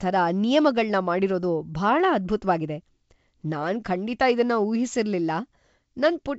ಥರ ನಿಯಮಗಳ್ನ ಮಾಡಿರೋದು ಭಾಳ ಅದ್ಭುತ್ವಾಗಿದೆ, ನಾನ್‌ ಖಂಡಿತ ಇದನ್ನ ಊಹಿಸಿರ್ಲಿಲ್ಲ.. ನನ್‌